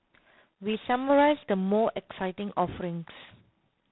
we summarise the more exciting offerings